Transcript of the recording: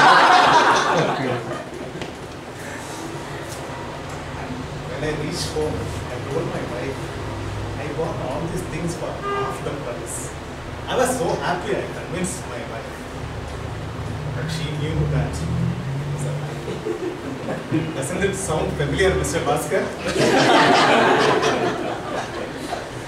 when I reached home, I told my wife, I bought all these things for half the price. I was so happy I convinced my wife. But she knew that Doesn't it sound familiar, Mr. Bhaskar?